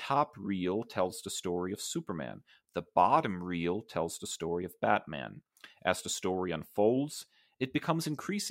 top reel tells the story of Superman, the bottom reel tells the story of Batman. As the story unfolds, it becomes increasingly